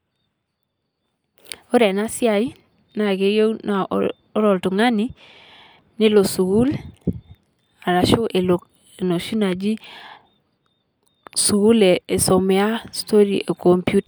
Ore ena siai naa keiyeu naa ore oltung'ani neloo sukuul arashu neloo noshii najii e sukuul eisomea story ekompyuta